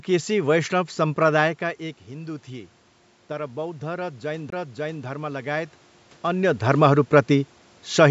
पुलकेसी वैष्णव सम्प्रदायका एक हिन्दु थिए तर बौद्ध र जैन धर्म लगायत अन्य धर्महरूप्रति